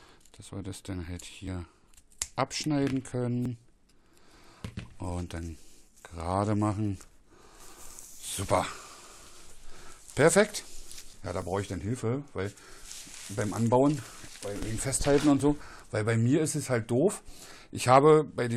Dass wir das dann halt hier abschneiden können. Und dann gerade machen. Super. Perfekt. Ja, da brauche ich dann Hilfe, weil beim Anbauen, beim Festhalten und so, weil bei mir ist es halt doof. Ich habe bei